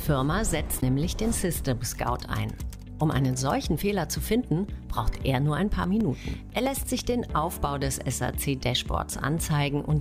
Firma setzt nämlich den System Scout ein. Um einen solchen Fehler zu finden, braucht er nur ein paar Minuten. Er lässt sich den Aufbau des SAC-Dashboards anzeigen und